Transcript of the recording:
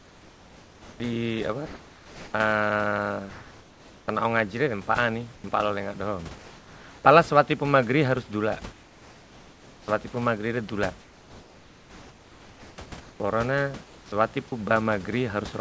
di apa ta na'o ngajire mpa'a ni, mpa'a lao lenga doho, pala sewatipu ba mageri harus dula, sewatipu ba mageri de dula, porona sewatipu ba mageri harus